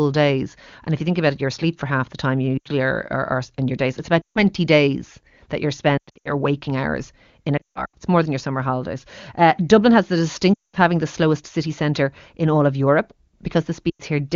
days. And if you think about it, you're asleep for half the time you usually are, are, are in your days. It's about 20 days that you spend if you're waking hours in a car. It's more than your summer holidays. Uh, Dublin has the distinction having the slowest city centre in all of Europe because the speeds here